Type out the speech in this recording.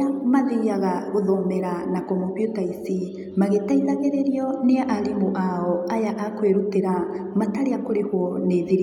mathiaga gũthomera na komputa ici, magĩteithagĩrĩrio nĩ arimũ ao, aya akũĩrutĩra matarĩ akũrĩhũo nĩ